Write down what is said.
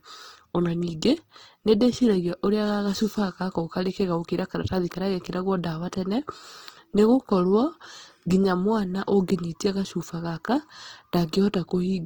ona ningĩ, nĩndĩciragia ũrĩa gacuba gaka gakoragwo karĩ kega gukĩra karatathi karĩa gekagĩrwo ndawa tene, nĩ gũkorwo nginya mwana ũngĩnyitia gacuba gaka ndagĩhota kũhingũra.